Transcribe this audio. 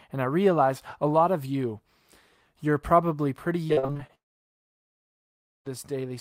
And I realize a lot of you, you're probably pretty young. this Daily